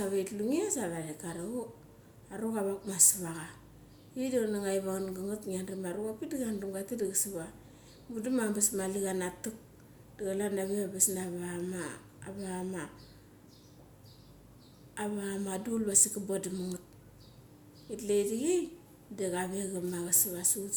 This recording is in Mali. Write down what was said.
thawe ti the nge sa ti kuar ia, arucha avak ma swacha, irik da ngani ngaip angan gangat ngia daram ia arucha avak pik da drama ka tet ka swa. Mundu ma angabas mali kana tak. Diwa klan awik ia angabas nava ma dul diwa asik ka bondam ma ngam. Ngi tulu irechei da kave ka sva sa ut